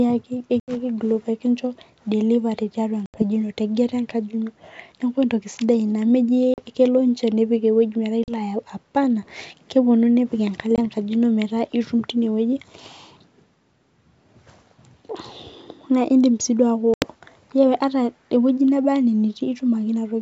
nekiyaki glovo peekino delivery tiatua enkaji ino Niaku entoki sidai ina meeji kelo ninje nepik ewuei metaa ailo ayau apana, kepuonu nepik enkalo enkaji ino metaa itum tineweji naa in'dim sii duo aaku ata ewueji naba ena nitii naa kituma ake